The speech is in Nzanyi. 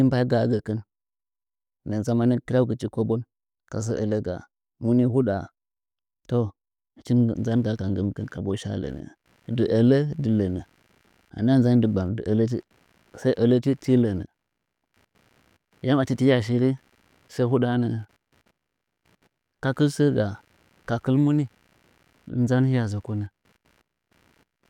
mbagaa gɚkɨn nɚɚ tsa mani kɨryau gɨchi kobon asɚ ɚlɚgaa muni huɗaa to hɨchi nza gaa ka nggɨmkih kabu sha lɚnɚɚ dɨ ɚlɚdɨ ɚlɚdɨ lɚno ndaa nzan dɨgbam dɨ ɚlɚchi ti lɚnɚ yam achi tiya shi re sɚ huɗaa nɚɚ ka kɨl sɚ gaa kakɨl muni nzan hɨya zokonɚ